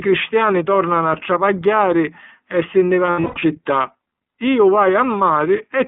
cristiani tòrnanu a travagghiari e si nni vannu 'n città, iu vaju a mari e